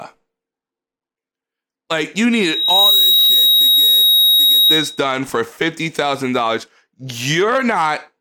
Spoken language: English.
Like you needed all this shit to get to get this done for fifty thousand dollars. You're not